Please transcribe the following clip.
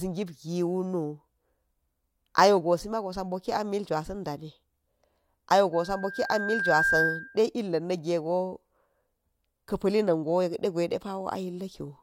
gip giwunu, ayogo simago sa̱ boki an mil jwa̱sa̱n danin ayogo sa̱ boki an mil wasan ɗe illa̱n naggego ka̱ pa̱lli na̱ngo yekde gwa̱ depa̱ a yilla̱kiwu